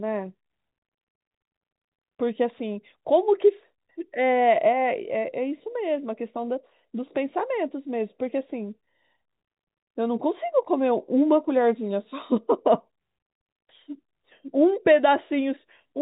né? Porque assim, como que. É, é, é, é isso mesmo, a questão da, dos pensamentos mesmo. Porque assim. Eu não consigo comer uma colherzinha só. Um pedacinho, um